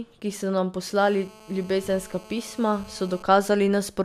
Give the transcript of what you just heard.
ki so nam poslali ljubezenska pisma, so dokazali